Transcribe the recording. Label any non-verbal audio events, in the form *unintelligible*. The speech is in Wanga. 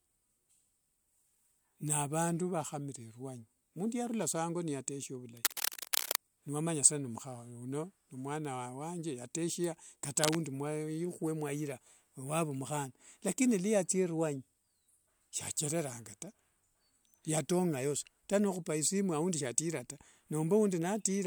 avandu vakhamira ruanyi, mundu niyateshia vulai nomanyire saa na *unintelligible* mwana wanje yateshia kata aundi ihue *hesitation* mwaira wavumukhana lakini mukhana yali yathia ruanyi kata nokhupa isimu aundi shatira taa, nomba wundi natira